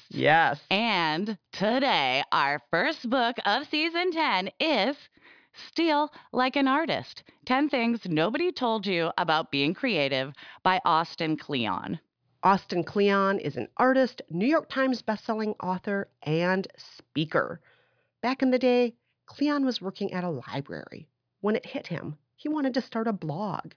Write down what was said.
Yes. And today, our first book of season 10 is. Steal Like an Artist 10 Things Nobody Told You About Being Creative by Austin Kleon. Austin Kleon is an artist, New York Times bestselling author, and speaker. Back in the day, Kleon was working at a library. When it hit him, he wanted to start a blog.